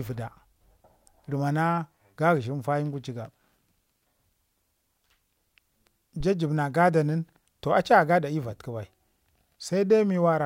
vəda, rəmana gagəshin fayin gu jigab. Jaa jibna gada nin toh a ci a gada i vatkun bai se de mi wara